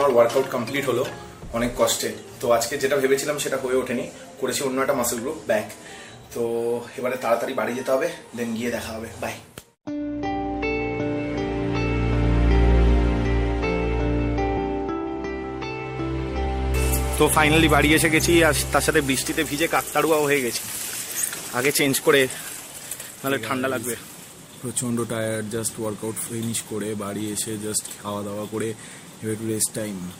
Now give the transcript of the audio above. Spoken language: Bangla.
আমার ওয়ার্কআউট কমপ্লিট হলো অনেক কষ্টে তো আজকে যেটা ভেবেছিলাম সেটা হয়ে ওঠেনি করেছি অন্য একটা মাসেল গ্রুপ ব্যাক তো এবারে তাড়াতাড়ি বাড়ি যেতে হবে দেন গিয়ে দেখা হবে বাই তো ফাইনালি বাড়ি এসে গেছি আর তার সাথে বৃষ্টিতে ভিজে কাকতাড়ুয়াও হয়ে গেছি আগে চেঞ্জ করে নাহলে ঠান্ডা লাগবে প্রচণ্ড টায়ার্ড জাস্ট ওয়ার্কআউট ফিনিশ করে বাড়ি এসে জাস্ট খাওয়া দাওয়া করে এবার একটু রেস্ট টাইম